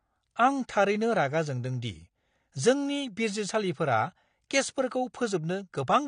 आं थारैनो रागा जोंदों दि जोंनि बिजिरसालिफोरा केसफोरखौ फोजोबनो गोबां